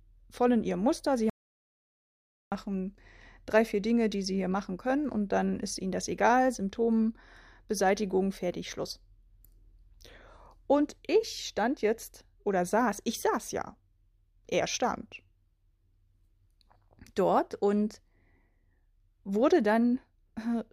voll in ihrem Muster, sie machen drei, vier Dinge, die sie hier machen können und dann ist ihnen das egal, Symptombeseitigung, fertig, Schluss. Und ich stand jetzt oder saß, ich saß ja, er stand dort und wurde dann äh,